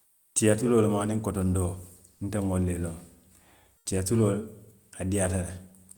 Tiya tuloo loŋ aniŋ kotondoo, nte ŋa wolu le loŋ, tiya tuloo, a diyaata le,